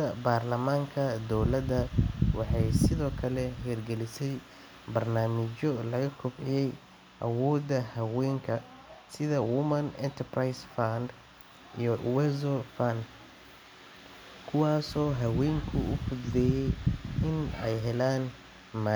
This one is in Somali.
baarlamaanka. Dowladda waxay sidoo kale hirgalisay barnaamijyo lagu kobcinayo awooda haweenka sida Women Enterprise Fund iyo Uwezo Fund kuwaasoo haweenka u fududeeya in ay helaan